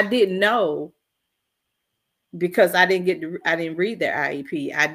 didn't know because I didn't get to, I didn't read their IEP. I